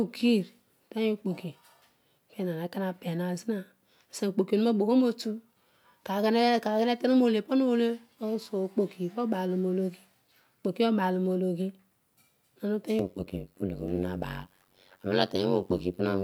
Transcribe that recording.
ugii uteny nokpoki penaan eko napeel mazna aseghe nokpo ki onina abogho otu kan ken olo retao ana ode pana ole cus okpoki onan aroologhi ana uteny okpoki pologhi oruo nada bha ona otenyio nokpoki pologhi